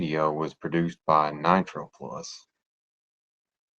video was produced by Nitroplus.